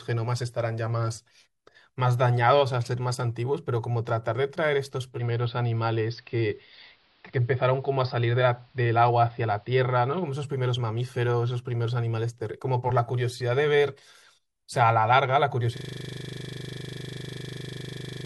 genomas estarán ya más, más dañados al ser más antiguos, pero como tratar de traer estos primeros animales que, que empezaron como a salir de la- del agua hacia la tierra, ¿no? Como esos primeros mamíferos, esos primeros animales, terrestres, como por la curiosidad de ver O sea, a la larga, la curiosidad animales